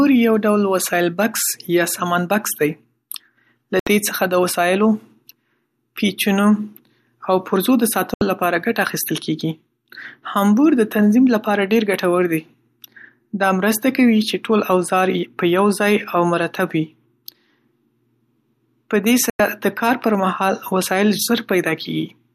یو ډول وسایل بکس یا سامان بکس دی. له دې څخه د وسایلو، پیچونو، او پرزو د ساتلو لپاره ګټه اخیستل کېږي. هامبور د تنظیم لپاره ډېر ګټور دی. دا مرسته کوي چې ټول اوزار په یو ځای او مرتب وي. په دې سره د کار پر مهال وسایل ژر پیدا کېږي.